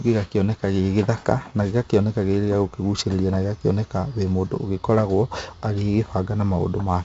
gĩgakĩoneka gĩ gĩthaka na gĩgakĩoneka gĩkĩrĩ gia kũgũcĩrĩria na gĩgakĩoneka wĩ mũndũ ũgĩkoragwo agĩgĩbanga na maũndũ